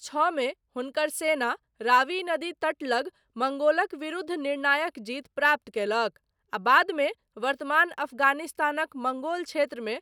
छओ मे हुनकर सेना रावी नदी तट लग मंगोलक विरुद्ध निर्णायक जीत प्राप्त कयलक आ बादमे वर्तमान अफगानिस्तानक मंगोल क्षेत्रमे